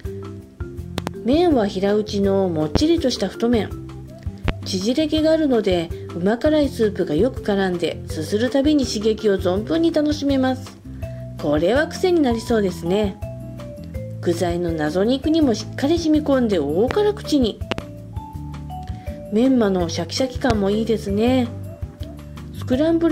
麺は平打ちのもっちりとした太麺縮れ気があるので旨辛いスープがよく絡んですするたびに刺激を存分に楽しめますこれは癖になりそうですね具材の謎肉にもしっかり染み込んで大辛口にメンマのシャキシャキ感もいいですねスクランブル